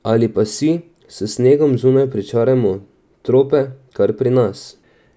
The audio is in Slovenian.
Ali pa si, s snegom zunaj, pričarajmo trope kar pri nas.